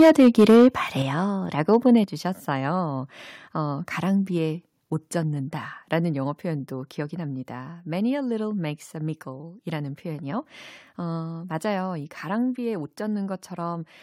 스며들기를 바래요. 라고 보내주셨어요. 어, 가랑비에 옷 젖는다 라는 영어 표현도 기억이 납니다. Many a little makes a mickle 이라는 표현이요. 어, 맞아요. 이 가랑비에 옷 젖는 것처럼,